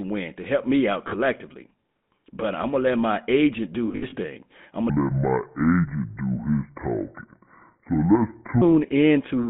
win, to help me out collectively. But I'm gonna let my agent do his thing. I'm gonna let my agent do his talking. So let's tune into